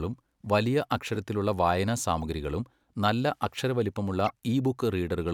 വലിയ അക്ഷരത്തിലുള്ള വായനസാമഗ്രികളും നല്ല അക്ഷരവലിപ്പമുള്ള ഇ ബുക്ക് റീഡറുകളും